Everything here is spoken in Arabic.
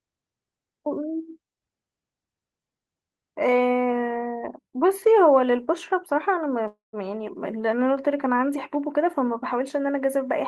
آه، بصي هو للبشرة بصراحة أنا ما ما- يعني ما- لأن أنا قلت لك أنا عندي حبوب وكده فما بحاولش إن أنا أجازف بأي